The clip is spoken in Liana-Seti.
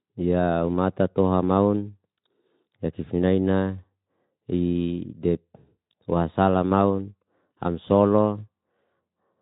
Ya umata toha mahun yakifinaina i dep wasalam maun amsolo